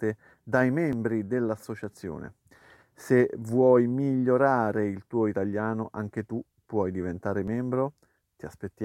dai membri dell'associazione. Se vuoi migliorare il tuo italiano, anche tu puoi diventare membro. Ti aspettiamo.